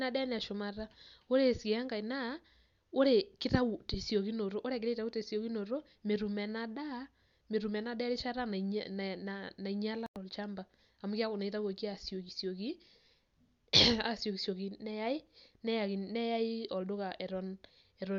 daa ene shumata. Ore sii enkae naa kitau tasiokinoto, ore egira aitayu tesiokinoto metum ena daa erishata nainyial tol'chamba amu keeku naa itayioki asiokisioki neyau olduka eton